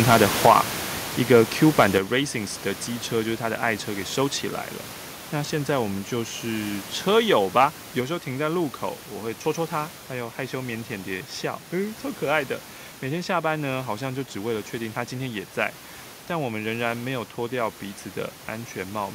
他的话，一个 Q 版的 Racing 的机车，就是他的爱车，给收起来了。那现在我们就是车友吧。有时候停在路口，我会戳戳他，他又害羞腼腆的笑，嗯，超可爱的。每天下班呢，好像就只为了确定他今天也在，但我们仍然没有脱掉彼此的安全帽，